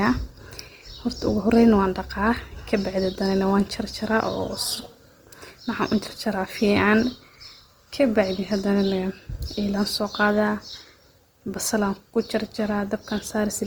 horta ogu horan wan dhaqaa kabacdi na wan jarjaraa oo waxan ujarjara sii fican, kabacdi ela anso qaada, basal an kujarjara dabka ayan saari,